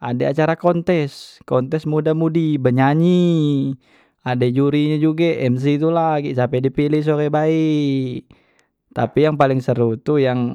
ade acara kontes, kontes muda mudi benyanyi, ade juri nye juge mc tula gek sape di pilih suare he baek tapi yang paling seru tu yang